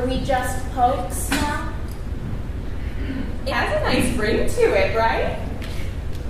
we just pokes now? It has a nice ring to it, right?